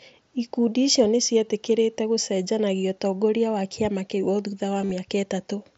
Ikundi icio cierĩ nĩ ciĩtĩkĩrĩĩte gũcenjanagia ũtongoria wa kĩama kĩu o thutha wa mĩaka ĩtatũ.